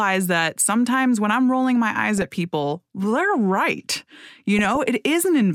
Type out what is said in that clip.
that sometimes when I'm rolling my eyes at people, they're right. You know, it is an